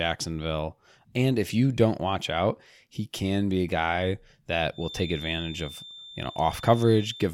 Jacksonville. And if you don't watch out, he can be a guy that will take advantage of, you know, off coverage, give